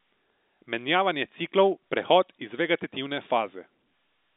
Menjavanje ciklov, prehod iz vegetativne faze.